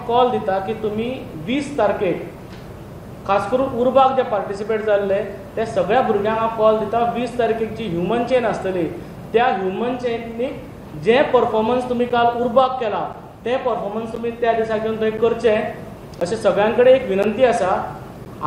call दिता की तुम्ही वीस तारखेक खास करून उर्बाक जे पार्टिसिपेट झाले ते सगळ्या भुरग्यांक हा कॉल दिता वीस तारखेक जी ह्युमन चेन आसतली त्या ह्युमन चेनी जे परफॉर्मन्स तुम्ही काल उर्बाक केला ते परफॉर्मन्स तुम्ही त्या दिसा घेवन थंय करचें अशें सगळ्यां एक विनंती असा